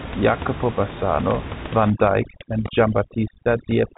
Jacopo Bassano, Van Dyck and Giambattista Tiepolo.